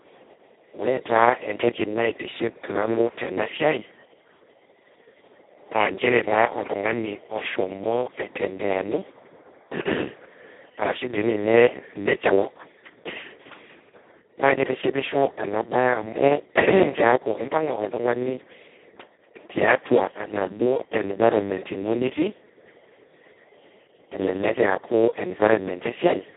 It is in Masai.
Wore taa entoki naitiship nanu tena siai, aa nchere taa oltungani oshomo aitembeyanu, arashu dii ninye nature walk, naa kitishipisho ena bae amu keaku impanga oltungani tiatua enaduo environment ino nitii, elelek eaku environment esiai,